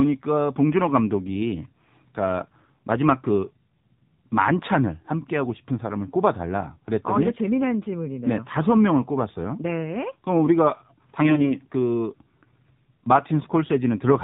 보니까 봉준호 감독이 그러니까 마지막 그 만찬을 함께 하고 싶은 사람을 꼽아 달라 그랬더니 어, 이거 재미난 질문이네요. 네, 다섯 명을 꼽았어요. 네. 그럼 우리가 당연히 그 마틴 스콜세지는